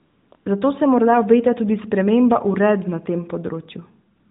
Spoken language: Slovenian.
Zato se morda obeta tudi sprememba uredb na tem področju.